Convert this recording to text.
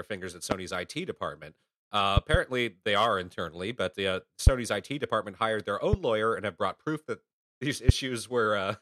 fingers at Sony's IT department? Uh, apparently, they are internally, but the, uh, Sony's IT department hired their own lawyer and have brought proof that these issues were uh,